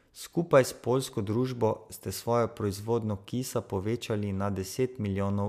Skupaj s poljsko družbo ste svojo proizvodnjo kisa povečali na deset milijonov